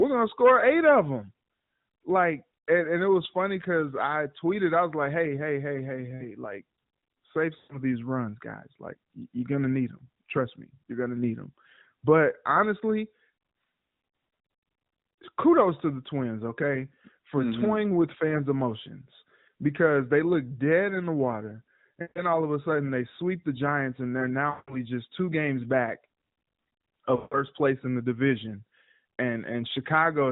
we're gonna score eight of them. Like, and, and it was funny because I tweeted, I was like, hey, hey, hey, hey, hey, like, save of these runs, guys. Like, you're gonna need them. Trust me, you're gonna need them. But honestly, kudos to the twins, okay, for mm-hmm. toying with fans' emotions because they look dead in the water. all of a sudden they sweep the Giants and they're now just two games back of first place in the division and and Chicago